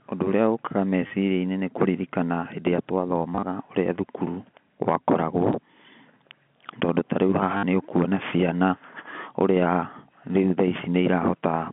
Ũndũ ũrĩa ũkaga meciria-inĩ nĩ kũririkana hĩndĩ ĩrĩa twa thomaga, ũrĩa thukuru gwakoragwo, tondũ ta rĩu haha nĩ ũkuona ciana ũrĩa rĩu tha ici nĩ ĩrahota